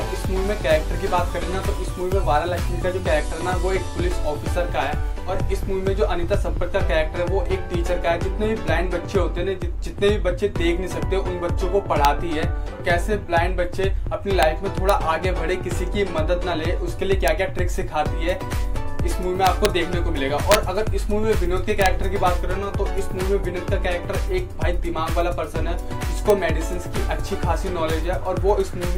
इस मूवी में कैरेक्टर की बात करें ना तो इस मूवी में वारा लक्ष्मी का जो कैरेक्टर ना वो एक पुलिस ऑफिसर का है और इस मूवी में जो अनिता संपर्क का कैरेक्टर है वो एक टीचर का है जितने भी ब्लाइंड बच्चे होते हैं ना जितने भी बच्चे देख नहीं सकते उन बच्चों को पढ़ाती है कैसे ब्लाइंड बच्चे अपनी लाइफ में थोड़ा आगे बढ़े किसी की मदद ना ले उसके लिए क्या क्या ट्रिक सिखाती है इस मूवी में आपको देखने को मिलेगा और अगर इस मूवी में विनोद के कैरेक्टर की बात करें ना तो इस मूवी में विनोद का कैरेक्टर एक भाई दिमाग वाला पर्सन है जिसको मेडिसिन की अच्छी खासी नॉलेज है और वो इस मूवी